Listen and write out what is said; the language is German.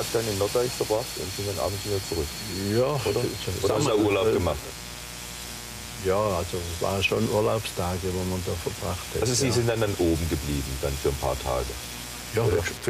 dann in Norddeich verbracht und sind dann abends wieder zurück? Ja. Oder, oder haben Sie Urlaub gemacht? Ja, also es waren schon Urlaubstage, wo man da verbracht hat. Also Sie ja. sind dann, dann oben geblieben, dann für ein paar Tage? Ja, für,